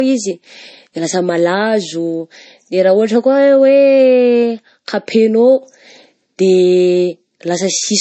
izy, de lasa malazo, de raha ohatra koa raha hoe kapainao de lasa sisy